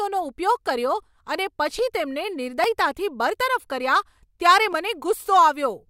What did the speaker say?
ઉપયોગ કર્યો અને પછી તેમને નિર્દયતાથી બરતરફ કર્યા, ત્યારે મને ગુસ્સો આવ્યો.